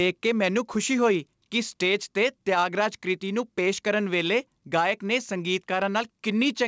ਕੇ ਮੈਨੂੰ ਖੁਸ਼ੀ ਹੋਈ ਕਿ ਸਟੇਜ 'ਤੇ ਤਿਆਗਰਾਜ ਕ੍ਰਿਤੀ ਨੂੰ ਪੇਸ਼ ਕਰਨ ਵੇਲੇ ਗਾਇਕ ਨੇ ਸੰਗੀਤਕਾਰਾਂ ਨਾਲ ਕਿੰਨੀ ਚੰਗੀ